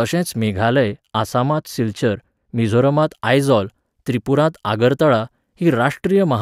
तशेंच मेघालय, आसामांत सिलचर, मिझोरामांत आयझॉल, त्रिपुरांत आगरतळा हीं राश्ट्रीय